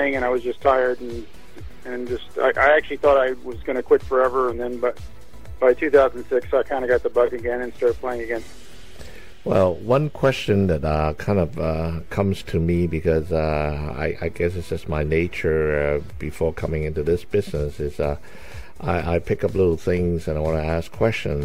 and I was just tired and and just I, I actually thought I was going to quit forever, and then but by 2006, I kind of got the bug again and started playing again. Well, one question that uh, kind of uh, comes to me because uh, I, I, guess it's just my nature uh, before coming into this business is uh, I, I pick up little things and I want to ask questions.